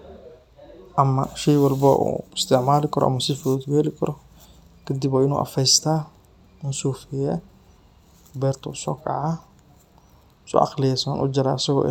amah sheey walibo isticmali karoh sifuthut u heli karoh kadib wa inu afesytah oo beerta u sokaca sufican u aqahaliyah aso